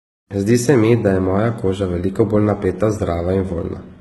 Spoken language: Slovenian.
Zdi se mi, da je moja koža veliko bolj napeta, zdrava in voljna.